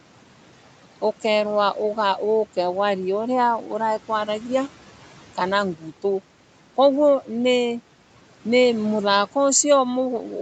Ukerwa uke worie uria tukwaragia. Koguo ni muthako usio